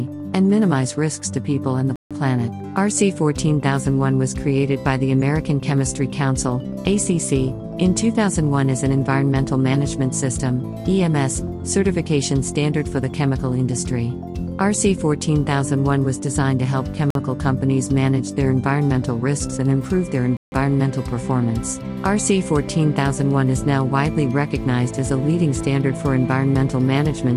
and minimize risks to people and the planet. RC 14001 was created by the American Chemistry Council, ACC, in 2001 as an environmental management system, EMS, certification standard for the chemical industry. RC 14001 was designed to help chemical companies manage their environmental risks and improve their environmental performance. RC 14001 is now widely recognized as a leading standard for environmental management